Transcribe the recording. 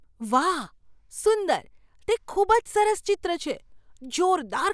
વાહ! સુંદર તે ખૂબ જ સરસ ચિત્ર છે! જોરદાર